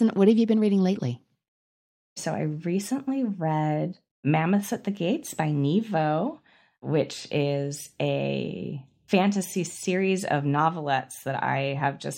what have you been reading lately? So I recently read Mammoths at the Gates by Nghi Vo which is a fantasy series of novelettes that I have just